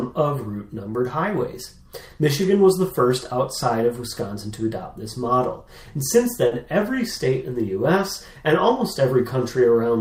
of route numbered highways. Michigan was the first outside of Wisconsin to adopt this model. And since then, every state in the US and almost every country around